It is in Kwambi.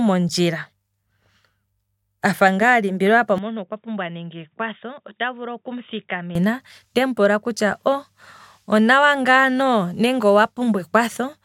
mondjila, afa ngaa a limbililwa pamwe omuntu okwa pumbwa nande ekwatho, ota vulu okumu thikamena, temu pulakutya oh, onawa ngaano nenge owa pumbwa ekwatho,